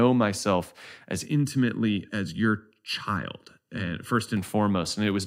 myself as intimately as your child, and first and foremost. And it was